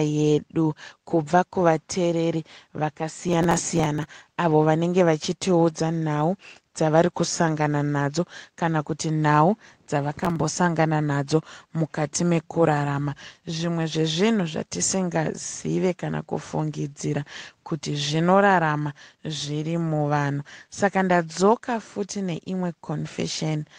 yedu kubva kuvateereri vakasiyana siyana avo vanenge vachitiudza nhau dzavari kusangana nadzo kana kuti nhau dzavakambosangana nadzo mukati mekurarama zvimwe zvezvinhu zvatisingazive kana kufungidzira kuti zvinorarama zviri muvanhu saka ndadzoka futi neimwe confession